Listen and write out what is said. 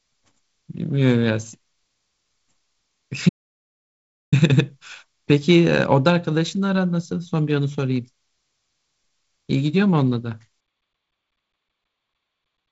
bilmiyorum ya. Peki e, oda arkadaşınla aran nasıl? Son bir onu sorayım. İyi gidiyor mu onunla da?